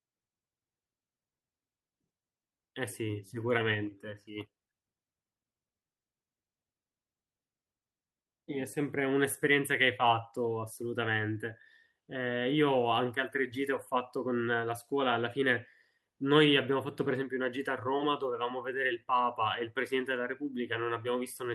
Eh sì, sicuramente, sì. Sì, È sempre un'esperienza che hai fatto, assolutamente. Eh, io anche altre gite ho fatto con la scuola. Alla fine noi abbiamo fatto per esempio una gita a Roma, dovevamo vedere il Papa e il Presidente della Repubblica, non abbiamo visto